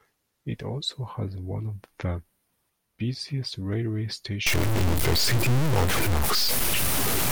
It also has one of the busiest railway stations in the City of Knox.